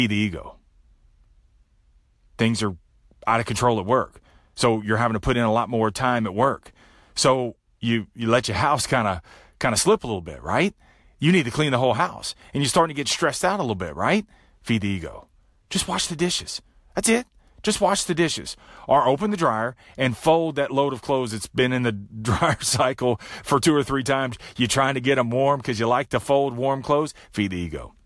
the ego. Things are out of control at work. So you're having to put in a lot more time at work. So you, you let your house kind of kind of slip a little bit, right? You need to clean the whole house. And you're starting to get stressed out a little bit, right? Feed the ego. Just wash the dishes. That's it. Just wash the dishes or open the dryer and fold that load of clothes that's been in the dryer cycle for two or three times. You're trying to get them warm because you like to fold warm clothes. Feed the ego.